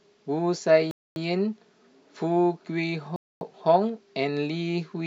Wu Tsai Yen Foo Kwee Horng and Lee